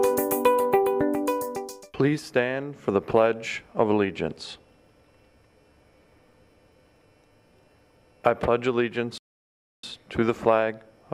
Please stand for the Pledge of Allegiance. I pledge allegiance to the flag